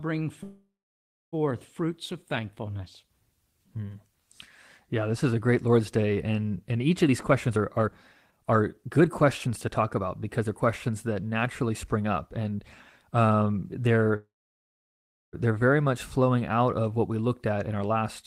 bring forth fruits of thankfulness. Hmm. Yeah, this is a great Lord's Day, and and each of these questions are are are good questions to talk about because they're questions that naturally spring up and um, they're they're very much flowing out of what we looked at in our last